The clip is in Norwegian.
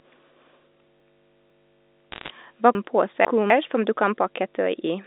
- Vakuumposer som du kan pakke tøy i.